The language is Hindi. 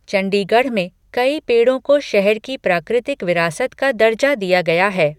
चंडीगढ़ में कई पेड़ों को शहर की प्राकृतिक विरासत का दर्जा दिया गया है।